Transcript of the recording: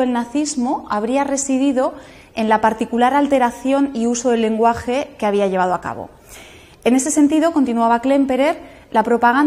del nazismo habría residido en la particular alteración y uso del lenguaje que había llevado a cabo. En ese sentido, continuaba Klemperer, la propaganda